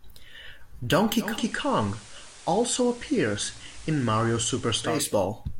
Donkey Kong also appears in "Mario Superstar Baseball".